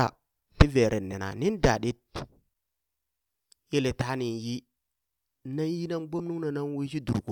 ti veren nena nin da ɗit yele tanin yi nan yi na gbomnugna nan wishi durko